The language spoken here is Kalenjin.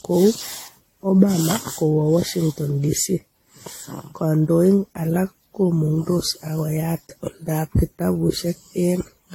kou Obama kowo Washington Dc ,kondoing alak komung' dos agoyat oldab kitabushek en